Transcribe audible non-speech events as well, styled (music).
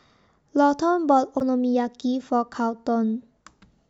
Lawton bought Okonomiyaki For Carlton (noise)